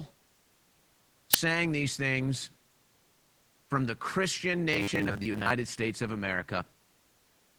saying these things from the Christian nation of the United States of America.